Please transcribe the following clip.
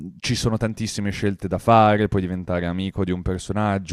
ci sono tantissime scelte da fare, puoi diventare amico di un personaggio,